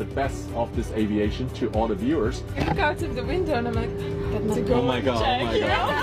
the best of this aviation to all the viewers. I look out of the window and I'm like, that must to go. Oh my god, check, oh my